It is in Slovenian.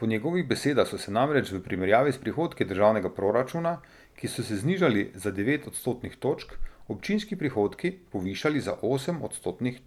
Po njegovih besedah so se namreč v primerjavi s prihodki državnega proračuna, ki so se znižali za devet odstotnih točk, občinski prihodki povišali za osem odstotnih